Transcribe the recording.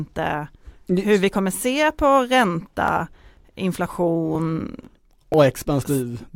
inte hur vi kommer se på ränta, inflation, och expansiv